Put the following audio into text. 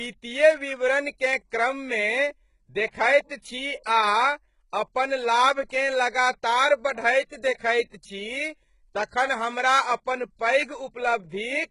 वित्तीय विवरणकेँ क्रममे देखैत छी आ अपन लाभकेँ लगातार बढ़ैत देखैत छी तखन हमरा अपन पैघ उपलब्धिक